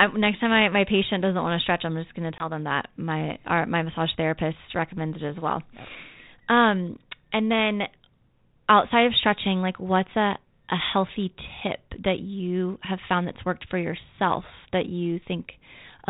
next time I, my patient doesn't want to stretch, I'm just going to tell them that my our, my massage therapist recommends it as well. Yep. Um, and then outside of stretching, like what's a a healthy tip that you have found that's worked for yourself that you think